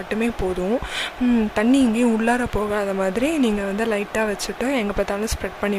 மட்டுமே போதும் தண்ணி இங்கேயும் உள்ளார போகாத மாதிரி நீங்கள் வந்து லைட்டாக வச்சுட்டு எங்கே பார்த்தாலும் ஸ்ப்ரெட் பண்ணி